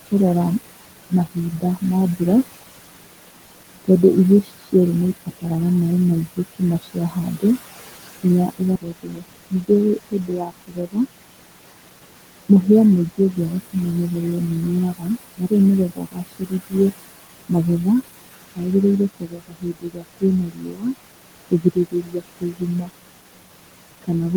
kũrora mahinda ma mbura, tondũ irio ici cierĩ nĩibataraga maĩ maingĩ kuma ciahandwo nginya igakinya kũgethwo, ningĩ hĩndĩ ya kũgetha, mũhia mũingĩ ũngĩaga kũmenyererũo nĩuraga na rĩu nĩgetha ũgacĩrithie magetha, wagĩrĩire kũgetha hĩndirĩa kwina riũa, kũgirĩrĩria kũguma kana